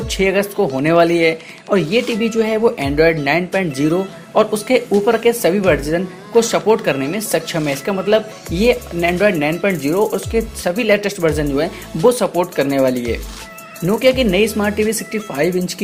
6 अगस्त को होने वाली है और ये टीवी जो है वो एंड्रॉयड 9.0 और उसके ऊपर के सभी वर्जन को सपोर्ट करने में सक्षम है इसका मतलब ये एंड्रॉयड 9.0 और उसके सभी लेटेस्ट वर्जन जो है वो सपोर्ट करने वाली है नोकिया की नई स्मार्ट टीवी 65 इंच की